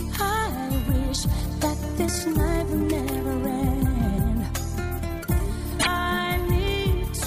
I wish that this night.